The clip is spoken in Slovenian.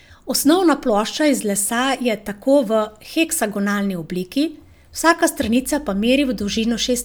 Osnovna plošča iz lesa je tako v heksagonalni obliki, vsaka stranica pa meri v dolžino šest